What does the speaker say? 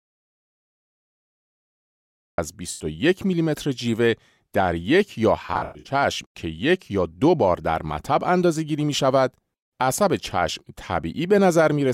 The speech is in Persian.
از 21 میلیمتر جیوه در یک یا هر دو چشم که یک یا دو بار در مطب اندازه گیری می شود، عصب چشم طبیعی به نظر می